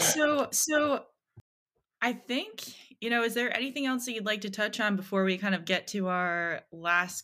so I think, you know, is there anything else that you'd like to touch on before we kind of get to our last